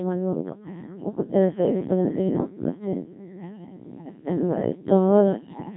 maalmo iba u guntaada faaiido badna liinao barateen. Doorada